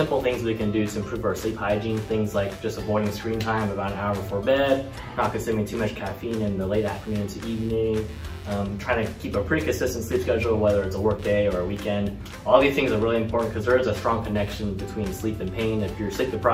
simple things we can do to improve our sleep hygiene. Things like just avoiding screen time about an hour before bed, not consuming too much caffeine in the late afternoon to evening, um, trying to keep a pretty consistent sleep schedule, whether it's a work day or a weekend. All these things are really important because there is a strong connection between sleep and pain. If you're sleep deprived,